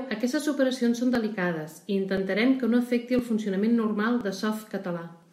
aquestes operacions són delicades i intentarem que no afecti el funcionament normal de Softcatalà.